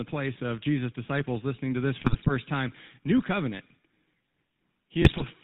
the place of Jesus' disciples listening to this for the first time, new covenant. He is